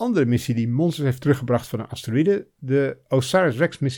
andere missie die monsters heeft teruggebracht van een asteroïde, de OSIRIS-REx-missie